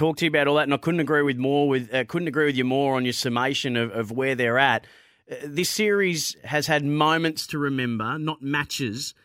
talk to you about all that, and I couldn't agree with more with uh, couldn't agree with you more on your summation of, of where they're at. Uh, this series has had moments to remember, not matches.